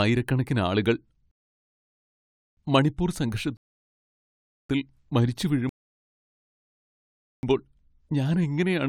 ആയിരക്കണക്കിന് ആളുകൾ മണിപ്പൂർ സംഘർഷത്തിൽ മരിച്ച് വീഴുമ്പോൾ ഞാനെങ്ങനെയാണ്